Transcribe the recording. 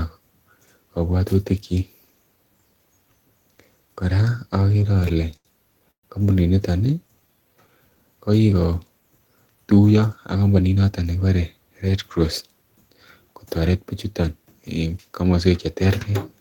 kobwotutik kyiik, koraaa ogere ole kompunit niton iih kogikotuyoo ak kompunit noton negibore red cross kotoret bichuton en komoswek cheteer